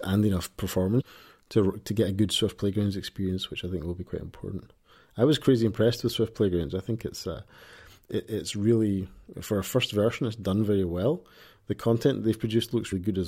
and enough performance to, to get a good swift playgrounds experience which i think will be quite important I was crazy impressed with Swift Playgrounds. I think it's uh, it, it's really for a first version, it's done very well. The content they've produced looks really good as